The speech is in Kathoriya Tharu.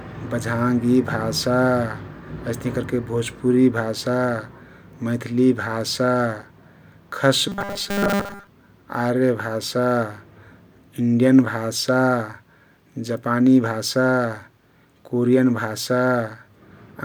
बझाङ्गी भाषा, अइस्तहिं करके भोजपुरी भाषा, मैथली भाषा, खस भाषा, आर्य भाषा, इन्डियन भाषा, जपानी भाषा, कोरियन भाषा,